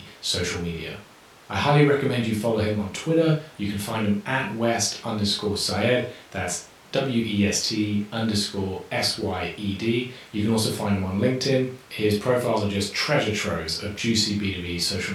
social media. I highly recommend you follow him on Twitter. You can find him at West underscore Syed. That's W E S T underscore S Y E D. You can also find him on LinkedIn. His profiles are just treasure troves of juicy B2B social